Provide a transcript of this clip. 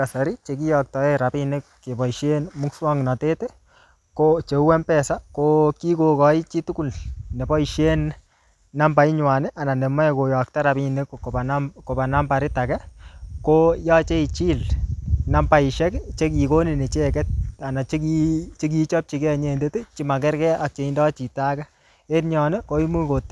kasari, che kiyoktoen rabinik keboisien muswoknotet, ko cheu Mpesa, ko kikochi chitugul neboisien nambait nywan, anan nemeche koyokto rabinik koba namb-koba nambarit age, koyache ichil namabishek che kikonin icheket, anan cheki-chekichopchikei inyendet, che makergei ak che tindoi chito age. Eng yon, koimuch koter